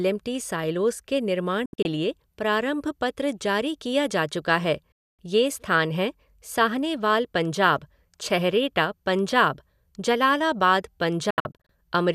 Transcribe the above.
LMT silos के निर्माण के लिए प्रारंभ पत्र जारी किया जा चुका है। ये स्थान हैं साहनेवाल पंजाब, छैहरेटा पंजाब, जलालाबाद पंजाब,